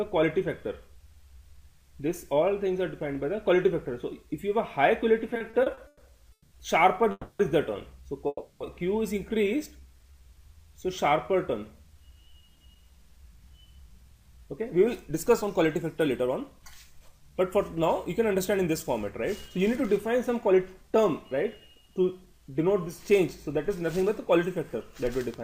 the quality factor this all things are defined by the quality factor so if you have a high quality factor sharper is the turn so Q is increased, so sharper turn. Okay, we will discuss on quality factor later on. But for now, you can understand in this format, right? So you need to define some quality term, right, to denote this change. So that is nothing but the quality factor that we're defining.